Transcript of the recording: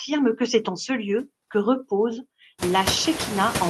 affirme que c'est en ce lieu que repose la Shekhinah en